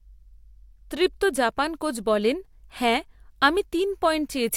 তৃপ্ত Japan coach, বলেন, হ্যাঁ, আমি তিন পয়েন্ট